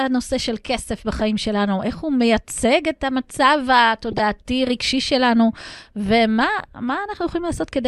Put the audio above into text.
לנושא של כסף בחיים שלנו, איך הוא מייצג את המצב התודעתי-רגשי שלנו, ומה אנחנו יכולים לעשות כדי